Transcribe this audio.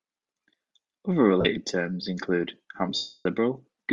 Other related terms include "Hampstead liberal,